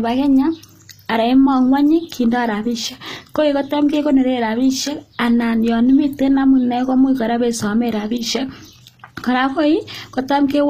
bo kenya anan ngwony kindo rabishek, koii kotam kekonoren rabishek anan yoon miten amune komuch kora ibeisomen rabishek, kora koi kotam